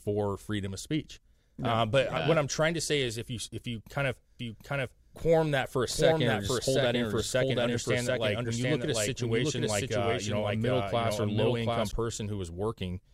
for freedom of speech. Yeah. Uh, but uh, yeah. what I'm trying to say is, if you if you kind of quorum that for a second, or just hold that in for a second, understand that like when you look at a situation like uh, you know a middle class or low income person who is working